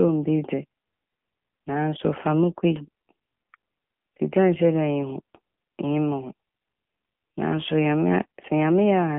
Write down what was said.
bi dze naaso fa mokɔ yi, sika nnhyɛ da nnyi ho - nnyi mo ho naaso Nyame a - sɛ Nyame yɛ